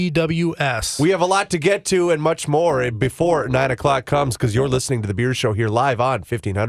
elevatedbws. We have a lot to get to and much more before 9 o'clock comes because you're listening to The Beer Show here live on 1500